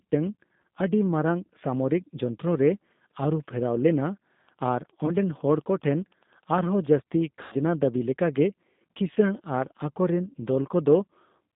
ᱢᱤᱫᱴᱟᱝ ᱟᱹᱰᱤ ᱢᱟᱨᱟᱝ ᱥᱟᱢᱚᱨᱤᱠ ᱡᱚᱱᱛᱨᱚ ᱨᱮ ᱟᱹᱨᱩ ᱯᱷᱮᱨᱟᱣ ᱞᱮᱱᱟ ᱟᱨ ᱚᱸᱰᱮᱱ ᱦᱚᱲ ᱠᱚ ᱴᱷᱮᱱ ᱟᱨᱦᱚᱸ ᱡᱟᱹᱥᱛᱤ ᱠᱷᱟᱡᱽᱱᱟ ᱫᱟᱹᱵᱤ ᱞᱮᱠᱟᱜᱮ ᱠᱤᱥᱟᱹᱲ ᱟᱨ ᱟᱠᱚᱨᱮᱱ ᱫᱚᱞ ᱠᱚᱫᱚ